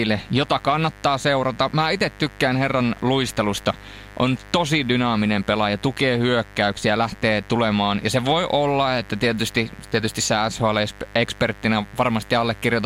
jota kannattaa seurata. Mä itse tykkään herran luistelusta. On tosi dynaaminen pelaaja, tukee hyökkäyksiä, lähtee tulemaan. Ja se voi olla, että tietysti, tietysti sä SHL-eksperttinä varmasti allekirjoitat